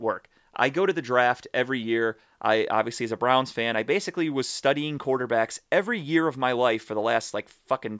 footwork. I go to the draft every year. I obviously, as a Browns fan, I basically was studying quarterbacks every year of my life for the last like fucking